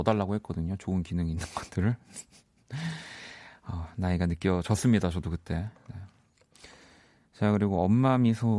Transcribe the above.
넣어달라고 했거든요. 좋은 기능이 있는 것들을. 어, 나이가 느껴졌습니다. 저도 그때. 네. 자, 그리고 엄마